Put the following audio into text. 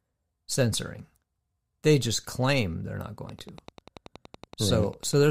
censoring. They just claim they're not going to. Right. So so there's